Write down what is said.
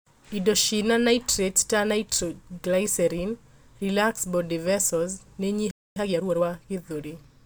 Indo ciĩna Nitrates ta nitroglycerin, relax blood vessels nĩinyihagia ruo rwa gĩthũri